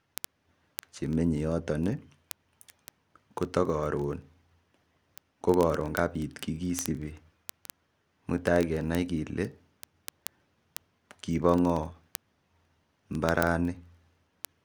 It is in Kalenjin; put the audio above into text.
chemenyei yoton kotokoron ko karon kabit kie kisipi mutai kenai kele kibo ng'o mbarani